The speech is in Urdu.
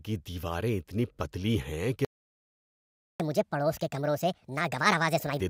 کی دیواریں اتنی پتلی ہیں کہ مجھے پڑوس کے کمروں سے ناگوار آوازیں سنائی